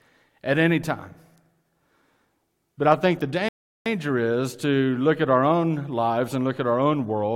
at any time. But I think the danger is to look at our own lives and look at our own world